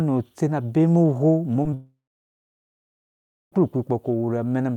nu utsen abemu uwou umum kpurkpi kpɔ uku uwura amɛnmum